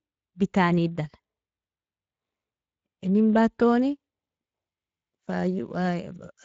bitanidani eninbatoni